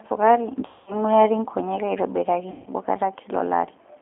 esukari, nchoo king'urari nkonyek aitobiraki nabo kata kila olari.